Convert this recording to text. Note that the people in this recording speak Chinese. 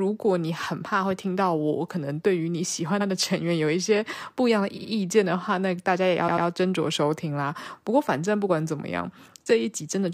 如果你很怕会听到我可能对于你喜欢的成员有一些不一样的意见的话，那大家也要斟酌收听啦。不过，反正不管怎么样，这一集真的